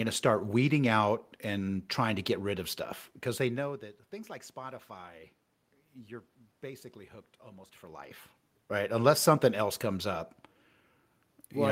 going to start weeding out and trying to get rid of stuff, because they know that things like Spotify, you're basically hooked almost for life, right? Unless something else comes up. Well, I,